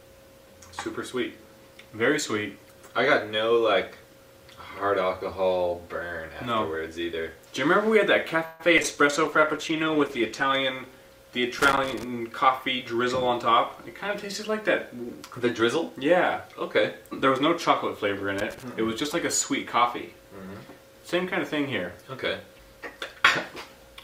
Super sweet. Very sweet. I got no like hard alcohol burn afterwards no. either. Do you remember we had that cafe espresso frappuccino with the Italian the Italian coffee drizzle on top. It kind of tasted like that. The drizzle? Yeah. Okay. There was no chocolate flavor in it. Mm -hmm. It was just like a sweet coffee. Mm -hmm. Same kind of thing here. Okay.